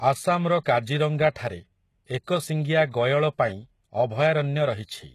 ଆସାମ୍‌ର କାଜିରଙ୍ଗାଠାରେ ଏକଶିଙ୍ଗିଆ ଗୟଳ ପାଇଁ ଅଭୟାରଣ୍ୟ ରହିଛି ।